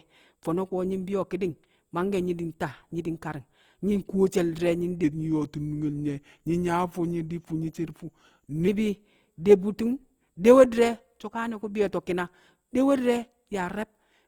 fo̱no̱ ko̱ nyi̱ mbi̱yo̱ ki̱di̱ng mangke̱ nyi̱ di̱ nta, nyi̱ di̱ nkari̱ng. Nyi̱ nkuwo she̱l di̱re̱ nde nyi̱ nyo̱o̱ti̱n nungel nye̱, nyi̱ yaa a fu̱ nyi̱ di̱ fu̱, nyi̱ cer fu̱ Ni̱bi̱ de bu̱tti̱n, dewe di̱rẹ so̱kane̱ ku̱ be̱e̱to̱ ki̱na dewe di̱rẹ yaa re̱b,